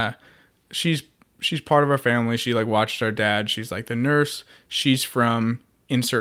she's she's part of our family. She like watched our dad. She's like the nurse. She's from insert